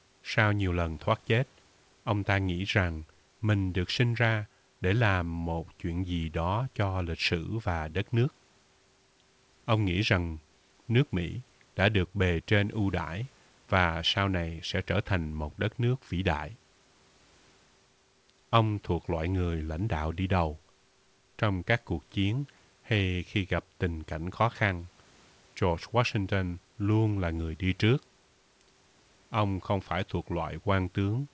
Sau nhiều lần thoát chết, ông ta nghĩ rằng mình được sinh ra để làm một chuyện gì đó cho lịch sử và đất nước. Ông nghĩ rằng nước Mỹ đã được bề trên ưu đãi và sau này sẽ trở thành một đất nước vĩ đại ông thuộc loại người lãnh đạo đi đầu trong các cuộc chiến hay khi gặp tình cảnh khó khăn george washington luôn là người đi trước ông không phải thuộc loại quan tướng